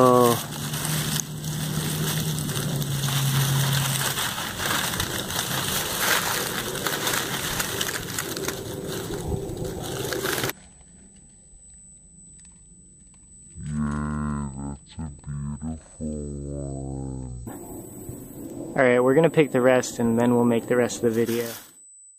Yeah, that's a beautiful. Alright, we're gonna pick the rest and then we'll make the rest of the video.